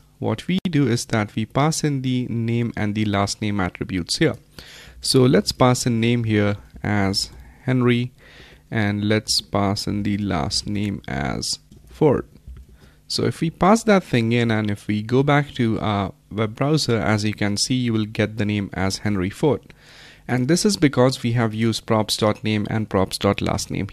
what we do is that we pass in the name and the last name attributes here. So let's pass in name here as Henry and let's pass in the last name as Ford. So if we pass that thing in and if we go back to our web browser, as you can see, you will get the name as Henry Ford. And this is because we have used props.name and props.lastname